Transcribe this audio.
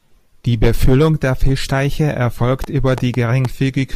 Die Befüllung der Fischteiche erfolgt über die geringfügig